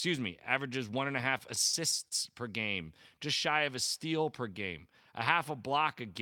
Excuse me, averages one and a half assists per game, just shy of a steal per game, a half a block a